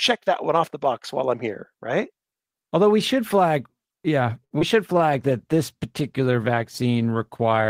check that one off the box while I'm here, right? Although we should flag, yeah, we should flag that this particular vaccine requires